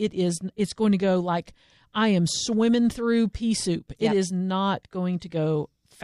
it is it's going to go like I am swimming through pea soup. Yep. It is not going to go